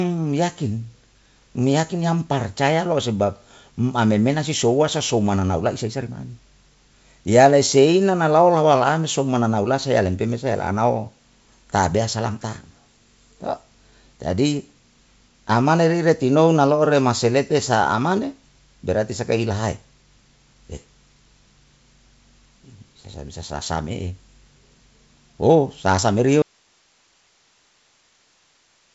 um yakin. Um yakin yang parcaya la ose um amemena si suowa sou mananau la'i saisali mane. Yale seina nalao hau lala ano soumanau lasa yalempe me se la anao tabea salam tau jadi amane rei re tinou na lo'o remaselete sa amane, bererti sakai lahae sasa bisa sa'a me'e sasa meriyo